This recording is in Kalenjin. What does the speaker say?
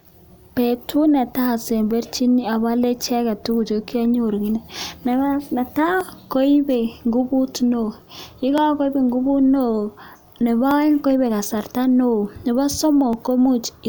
Betut netai asemberchin, abale icheket tuguchu kianyoru kiini, netai, koipe nguvut neo, ye kakoip nguvut neo, nebo aeng, koipe kasarta neo, nebo somok, komuch